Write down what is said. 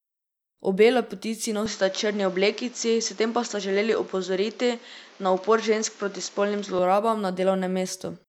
Obe lepotici nosita črni oblekici, s tem pa sta želeli opozoriti na upor žensk proti spolnim zlorabam na delovnem mestu.